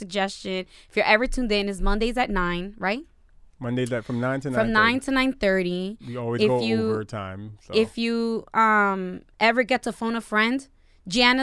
suggestion, if you're ever tuned in, is Mondays at nine, right? Mondays at from nine to nine. from nine to nine thirty. We always if go you, over time. So. If you um ever get to phone a friend, Gianna's